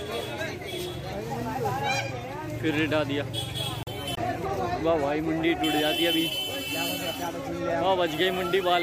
फिर रिटा दिया वाह भाई मुंडी टूट जाती है अभी वाह बच गई मुंडी बाल